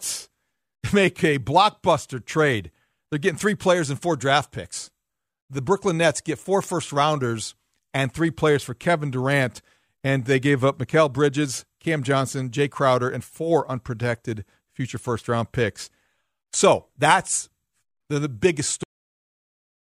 Nets make a blockbuster trade. They're getting three players and four draft picks. The Brooklyn Nets get four first rounders and three players for Kevin Durant, and they gave up Mikal Bridges, Cam Johnson, Jae Crowder, and four unprotected future first round picks. So that's the, the biggest story